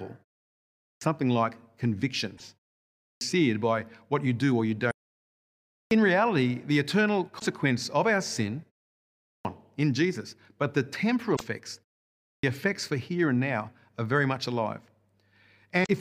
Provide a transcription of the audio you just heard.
something like conviction, seared by what you do or you don't in reality, the eternal consequence of our sin gone in Jesus, but the temporal effects, effects for here and now, are very much alive. And if